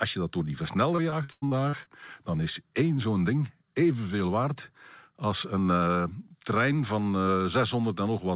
als je dat door die versneller jaagt vandaag, dan is één zo'n ding evenveel waard als een eh, trein van uh, eh, 600 en nog wat